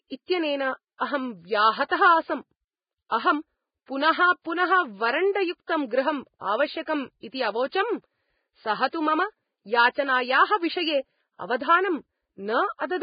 इत्यनेन अहं व्याहतः आसम्। अहं पुनः पुनः वरण्डयुक्तं गृहम् आवश्यकम् इति अवोचम्, सः तु मम याचनायाः विषये अवधानं न